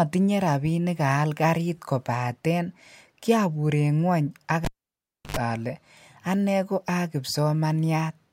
rapinik aal karit kopaten kiapur en ngwony ag ale ane ko a kimpsomaniat